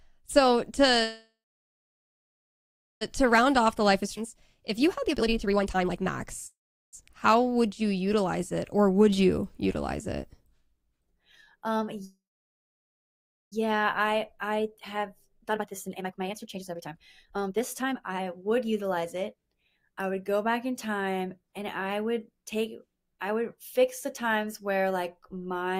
So to to round off the Life is if you had the ability to rewind time like Max, how would you utilize it or would you utilize it? Um, yeah, I I have thought about this and, and my my answer changes every time. Um, this time I would utilize it. I would go back in time and I would take I would fix the times where like my